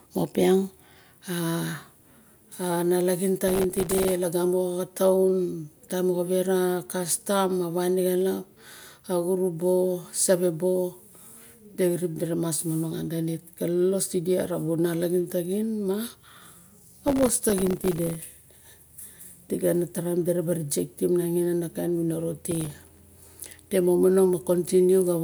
Opiang a nalaxin taxin ide lagamo xa xataun taim moxa wera a kastom awane xalap a xurubo save bo idexirip diramas manong andanit ka losos ide nalaxin taxin ma wos taxin tide diga taraem pawa rejectim nangin anakain winiroti. Dimongng ma kontiniu xa